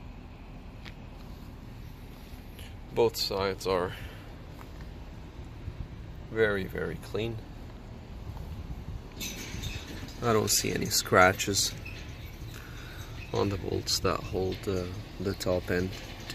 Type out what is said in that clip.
Both sides are very, very clean. I don't see any scratches on the bolts that hold uh, the top end